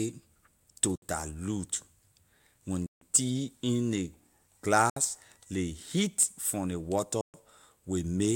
a to dilute when tea in ley glass ley heat from ley water will make